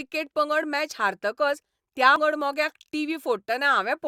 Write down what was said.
cricket पंगड match हारतकच त्या पंगड मोग्याक टिवी फोडटना हांवें